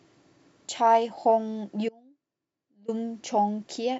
Chai Hon Yoong Lim Chong Keat